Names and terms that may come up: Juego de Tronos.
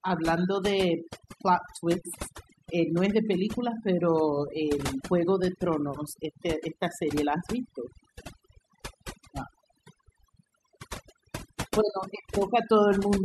hablando de plot twists, eh, no es de películas, pero el Juego de Tronos, este, esta serie, ¿la has visto? Bueno, eh, creo que a todo el mundo